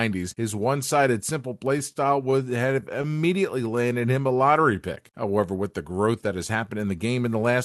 his one sided simple play style would have immediately landed him a lottery pick. However, with with the growth that has happened in the game in the last